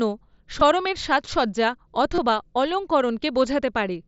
স্বরমের সাজসজ্জা অথবা অলঙ্করণকে বোঝাতে পারে।